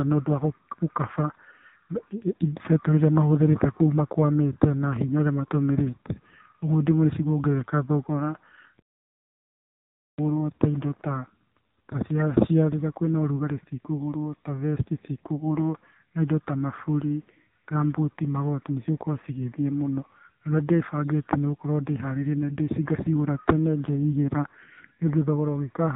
nĩũndũ wa gũkaba betũrũ ĩrĩa mahũthĩrĩte kũu makwamĩte na hinya ũrĩa matũmĩrĩte, ũguo indo imwe nĩcikuongerereka thogora gũtikũgũrwo indo ta ta cia cia rĩrĩa kwĩna urugarĩ citikũgũrwo ta vest citikũgũrwo, na indo ta maburi, gum boot, magoti nĩ cigũkorwo cigĩthiĩ mũno. Ũrĩa ndĩbangĩte nĩgũkorwo ndĩharĩirie na indo ici ngacigũra tene ngeigĩra nĩũndũ thogora ũngĩkahaica